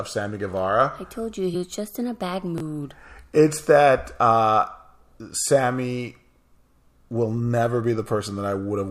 Sammy Guevara. I told you he was just in a bad mood. It's that uh, Sammy will never be the person that I would have